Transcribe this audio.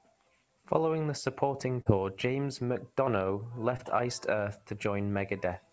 Following the supporting tour, James MacDonough left Iced Earth to join Megadeth.